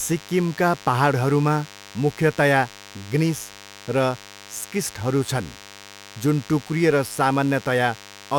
सिक्किमका पाहाडहरूमा मुख्यतया ग्निस र स्किस्टहरू छन् जुन टुक्रिएर सामान्यतया